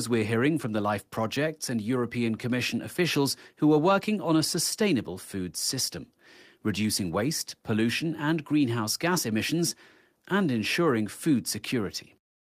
we're hearing from the LIFE projects and European Commission officials who are working on a sustainable food system, reducing waste, pollution, and greenhouse gas emissions, and ensuring food security.